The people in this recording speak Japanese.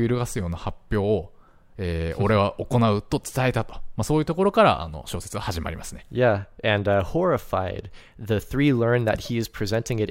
揺るがすような発表をえー、俺は行うと伝えたと、まあ、そういうところからあの小説は始まりますね。Yeah, and、uh, horrified, the three learn that he is presenting it